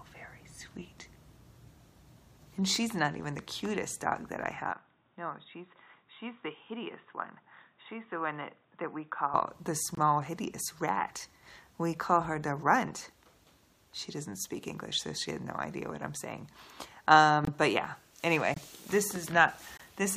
very sweet. And she's not even the cutest dog that I have. No, she's she's the hideous one. She's the one that, that we call the small hideous rat. We call her the runt. She doesn't speak English, so she had no idea what I'm saying. Um, but yeah, anyway, this is not, this